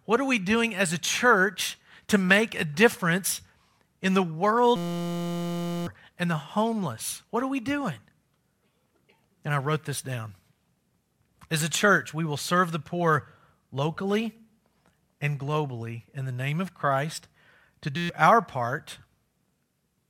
what are we doing as a church to make a difference in the world and the homeless. What are we doing? And I wrote this down. As a church, we will serve the poor locally and globally in the name of Christ to do our part